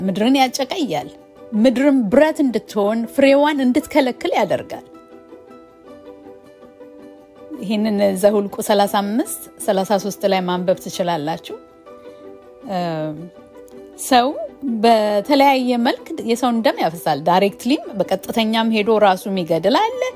ምድርን ያጨቀያል፣ ምድርን ብረት እንድትሆን ፍሬዋን እንድትከለክል ያደርጋል። ይህንን ዘኍልቍ 35 33 ላይ ማንበብ ትችላላችሁ። ሰው በተለያየ መልክ የሰውን ደም ያፈሳል። ዳይሬክትሊም በቀጥተኛም ሄዶ ራሱ የሚገድል አለ።